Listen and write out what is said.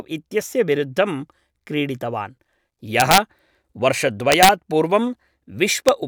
शिरोव्इत्यस्य विरुद्धं क्रीडितवान्, यः वर्षद्वयात् पूर्वं